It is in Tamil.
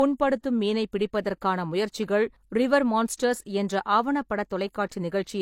புண்படுத்தும் மீனைப் பிடிப்பதற்கான முயற்சிகள் ரிவர் மான்ஸ்டர்ஸ் என்ற ஆவணப்பட தொலைக்காட்சி நிகழ்ச்சியின்